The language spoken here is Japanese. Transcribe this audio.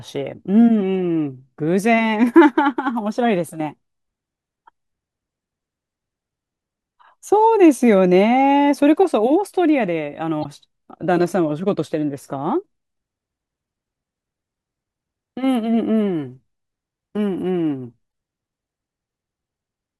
うんうん、偶然。面白いですね。そうですよね。それこそオーストリアで、あの、旦那さんはお仕事してるんですかうんうんうん。うんうん。